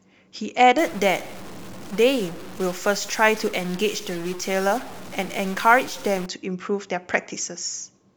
he added that they will first try to engage the retailer and encourage them to improve their practices